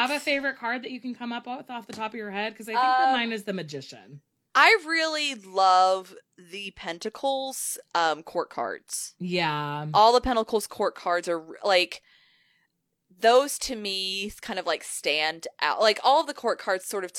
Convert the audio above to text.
have a favorite card that you can come up with off the top of your head? Because I think um, that mine is the Magician. I really love the Pentacles um, court cards. Yeah, all the Pentacles court cards are like those to me kind of like stand out like all the court cards sort of to